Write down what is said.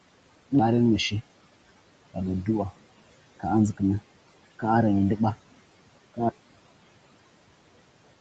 ɓarin mɨ shi ka gə dua ka ɨn zɨkɨnə, ka a rənyi ndɨɓan, ka